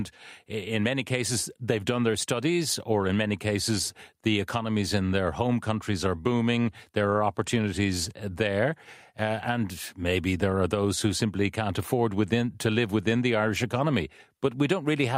in many cases, they've done their studies, or in many cases, the economies in their home countries are booming. There are opportunities uh, there, uh, and maybe there are those who simply can't afford within, to live within the Irish economy. But we don't really